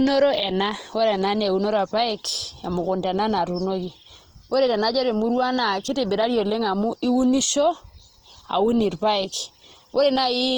Eunore ena ore ena naa enore orpaek emukunda ena natuunoki ore tenajo temurua ang' naa kitobirari oleng' amu iunisho aun irpaek, ore naai